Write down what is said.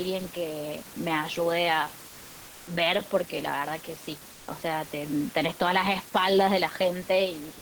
alguien que me ayude a ver, porque la verdad que sí. O sea, te- tenés todas las espaldas de la gente y